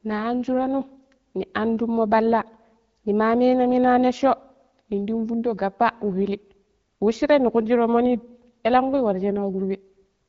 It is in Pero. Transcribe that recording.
Na an shuranum ni an tumma balla nima mena mina nisho nindang fundo gappa wu pilli weshere ni kun tomini elengkui warjeno ka kurbe.